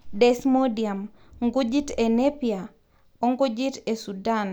desmonium, nkujit e napier, onkujit e sudan